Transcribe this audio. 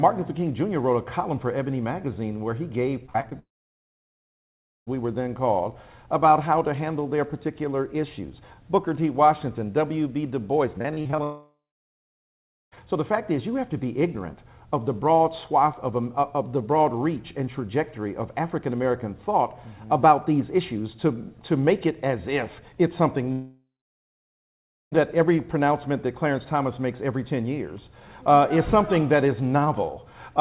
Martin Luther King Jr. wrote a column for Ebony Magazine where he gave practical we were then called, about how to handle their particular issues. Booker T. Washington, W.B. Du Bois, Nannie, Helen's So the fact is, you have to be ignorant of the broad swath of, um, uh, of the broad reach and trajectory of African American thought mm -hmm. about these issues to, to make it as if it's something that every pronouncement that Clarence Thomas makes every 10 years uh, is something that is novel,